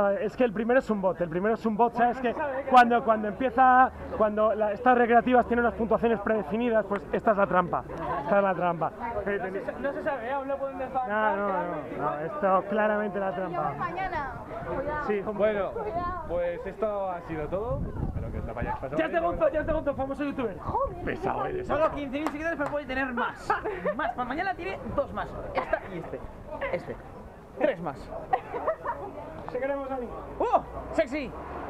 Es que el primero es un bot. El primero es un bot, ¿sabes? Que cuando, cuando empieza, cuando estas recreativas tienen unas puntuaciones predefinidas, pues esta es la trampa. Esta es la trampa. No se, sabe, aún no ¿eh? pueden No, no, no, Esto claramente la trampa. mañana. Sí, bueno, pues esto ha sido todo. que Ya te monto, ya te famoso youtuber. Joder. Pesado eres. Solo 15.000 seguidores, pero puede tener más. más. Pues mañana tiene dos más y este. Este. Tres más. Se queremos a mí. ¡Oh! ¡Sexy!